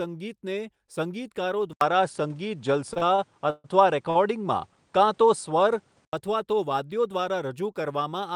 સંગીતને સંગીતકારો દ્વારા સંગીત જલસા અથવા રેકોર્ડિંગમાં કાં તો સ્વર અથવા તો વાદ્યો દ્વારા રજૂ કરવામાં